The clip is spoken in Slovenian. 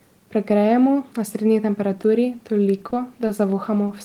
Pregrejemo, na srednji temperaturi, toliko, da zavohamo